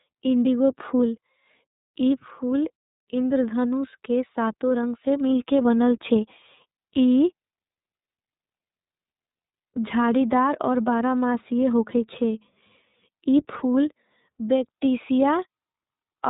इन्डिगो फूल इन्डिगो फूल इंद्रधनूस के साथो रंग से। मिलके बनल चे इ जाड़ीदार और बारा मासिये होके चे। इन्डिगो फूल बेक्टीसिया